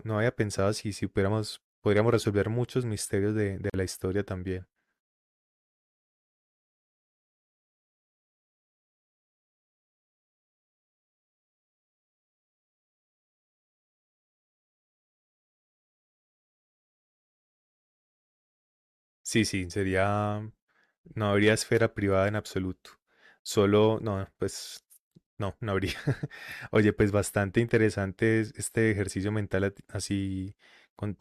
no había pensado si, si pudiéramos, podríamos resolver muchos misterios de, de la historia también. Sí, sí, sería No habría esfera privada en absoluto. Solo, no, pues no, no habría. Oye, pues bastante interesante es- este ejercicio mental a- así